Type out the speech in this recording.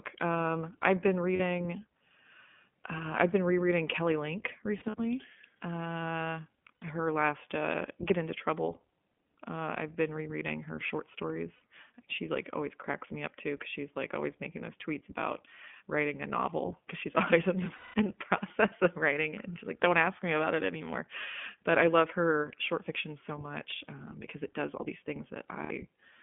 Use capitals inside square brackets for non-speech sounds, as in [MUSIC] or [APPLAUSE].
Um, I've been reading, uh, I've been rereading Kelly Link recently. Uh, her last uh, "Get Into Trouble" Uh, I've been rereading her short stories. She's like always cracks me up too because she's like always making those tweets about writing a novel because she's [LAUGHS] always in the, in process of writing it. And she's like, don't ask me about it anymore. But I love her short fiction so much um, because it does all these things that I